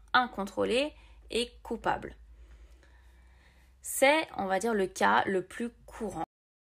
incontrôlée, coupable. C'est, on va dire, le cas le plus courant.